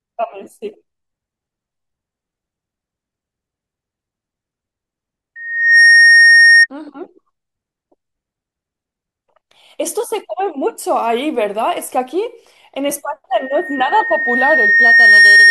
¿sabes? Sí. Esto se come mucho ahí, ¿verdad? Es que aquí en España no es nada popular el plátano verde.